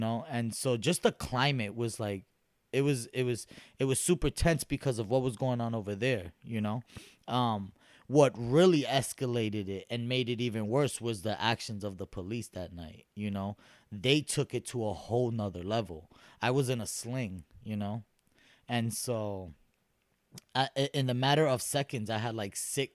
know, and so just the climate was like it was it was it was super tense because of what was going on over there you know um, what really escalated it and made it even worse was the actions of the police that night you know they took it to a whole nother level i was in a sling you know and so I, in the matter of seconds i had like six